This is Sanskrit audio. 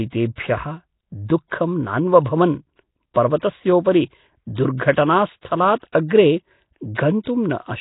पीडितेभ्यः दुःखं नान्वभवन् पर्वतस्योपरि दुर्घटनास्थलात् अग्रे गन्तुं न